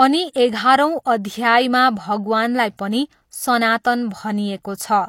अनि एघारौँ अध्यायमा भगवानलाई पनि सनातन भनिएको छ।